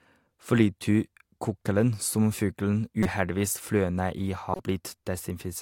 Frityrkokeren som fuglen uheldigvis fløy ned i har blitt desinfisert.